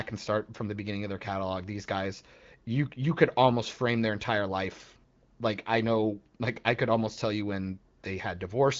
and start from the beginning of their catalog, these guys you you could almost frame their entire life. Like I know, like I could almost tell you when they had divorces